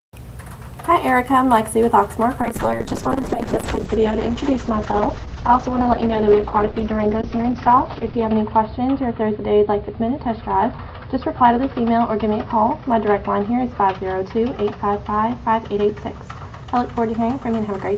Ericka, I'm Lexi with Oxmoor Chrysler. Just wanted to make this quick video to introduce myself. I also want to let you know that we have quite a few Durangos here in stock. If you have any questions or if there's a day you'd like to come in and test drive, just reply to this email or give me a call. My direct line here is 502-855-5886. I look forward to hearing from you and have a great